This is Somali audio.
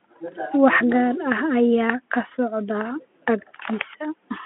wax gaar ah ayaa ka socda agtiisa